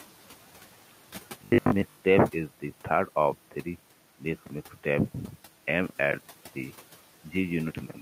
This mixtape is the third of three diss mixtapes aimed at the G-Unit